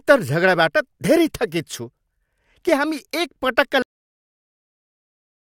झगडाबाट धेरै थकित छु। के हामी एक पटकका